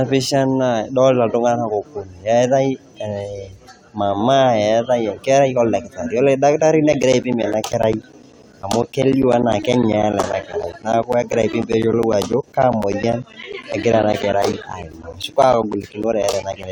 pisha naa adolita iltung'anak ookuni eeta e mama etae enkerai eetae oldakitari, naa ore oldakitari negira aipim enakerai amu kelio enaa kenyaala, neeku kegira aipim ajo kaamoyian eeta kakwa golikinot eeta